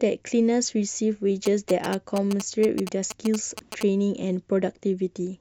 that cleaners receive wages that are commensurate with their skills training and productivity